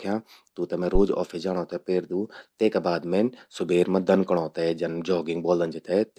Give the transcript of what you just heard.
रौख्यां। तूतें मैं रोज ऑफिस जाणों ते पेरदू। तेका बाद मेन सुबेर मां दनकणों ते, जन जॉगिग ब्वोलदन जेते।